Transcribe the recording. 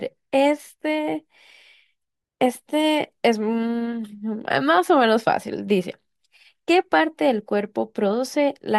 ver. Este, este es mm, más o menos fácil. Dice, ¿qué parte del cuerpo produce la